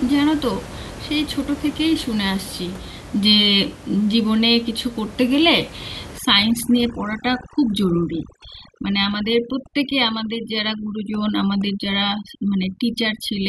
জানো তো সেই ছোট থেকেই শুনে আসছি যে উম, জীবনে কিছু করতে গেলে সায়েন্স নিয়ে পড়াটা খুব জরুরি মানে আমাদের প্রত্যেকে আমাদের যারা গুরুজন আমাদের যারা মানে টিচার ছিলেন